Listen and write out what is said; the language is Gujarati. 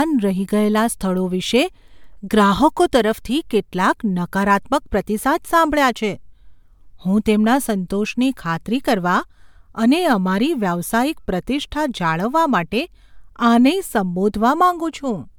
રહી ગયેલા સ્થળો વિશે ગ્રાહક તરફથી કેટલાક નકારાત્મક પ્રતિસાદ સાંભળ્યા છે. હું તેમના સંતોષની ખાતરી કરવા અને અમારી વ્યાવસાયિક પ્રતિષ્ઠા જાળવવા માટે આને સંબોધવા માંગુ છું.